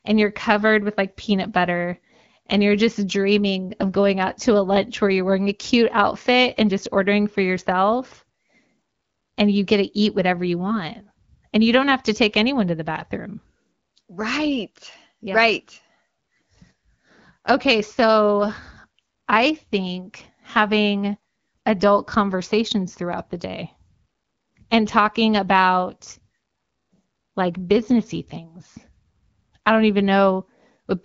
and you're covered with like peanut butter and you're just dreaming of going out to a lunch where you're wearing a cute outfit and just ordering for yourself and you get to eat whatever you want and you don't have to take anyone to the bathroom. Right. Yeah. Right. Okay, so I think having adult conversations throughout the day and talking about like businessy things. I don't even know with